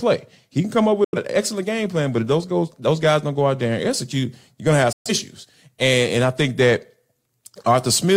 play. He can come up with an excellent game plan, but if those goes, those guys don't go out there and execute, you're gonna have issues. And and I think that Arthur Smith